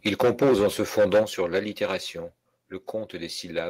Il compose en se fondant sur l'allitération, le compte des syllabes